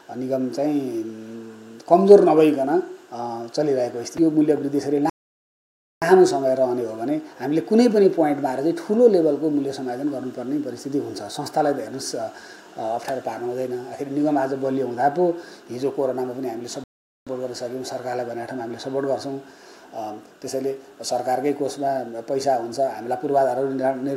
निगम चाहिँ कमजोर नभइकन चलिरहेको स्थिति यो मूल्य वृद्धि यसरी लामो समय रहने हो भने हामीले कुनै पनि पोइन्टमा आएर चाहिँ ठुलो लेभलको मूल्य समायोजन गर्नुपर्ने परिस्थिति हुन्छ संस्थालाई त हेर्नुहोस् अप्ठ्यारो पार्नु हुँदैन आखिर निगम आज बलियो हुँदा पो हिजो कोरोनामा पनि हामीले सपोर्ट गर्न सक्यौँ सरकारलाई भने ठाउँमा हामीले सपोर्ट गर्छौँ त्यसैले सरकारकै कोषमा पैसा हुन्छ हामीलाई पूर्वाधारहरू